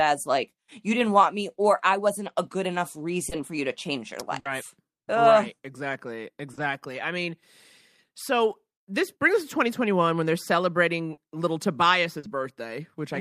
as like you didn't want me or I wasn't a good enough reason for you to change your life. Right. Ugh. Right. Exactly. Exactly. I mean, so this brings us to 2021 when they're celebrating little Tobias's birthday, which I